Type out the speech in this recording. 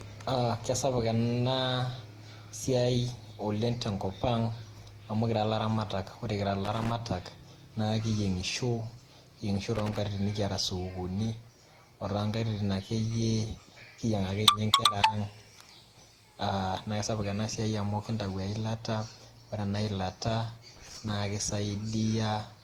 Kisapuk enaa siai oleng' tenkop ang' amuu kira laramatak ore kira ilaramatak kiyengisho too nkatitin nikiyata sukukuni kuna katitin akeyie kiyengaki nkera naa kisapuk ena siai amu kitayu eilata naa ore ena ilta keisaidia